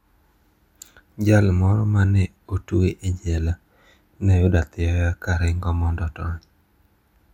Jal moro ma ne otwe e jela ne oyud athiaya ka ringo mondo otony.